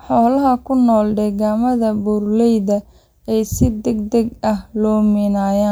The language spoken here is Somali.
Xoolaha ku nool deegaannada buuraleyda ayaa si degdeg ah u luminaya